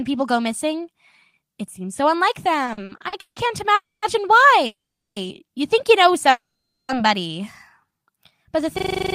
people go missing, it seems so unlike them. I can't imagine why. You think you know somebody. But the thing